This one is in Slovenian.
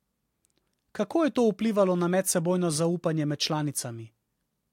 Kako je to vplivalo na medsebojno zaupanje med članicami?